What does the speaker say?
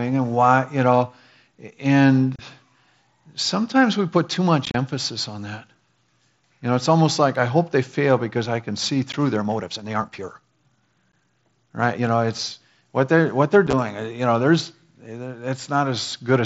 and why, you know. And sometimes we put too much emphasis on that. You know, it's almost like I hope they fail because I can see through their motives and they aren't pure right? You know, it's what they're what they're doing. Uh, you know, there's uh, it's not as good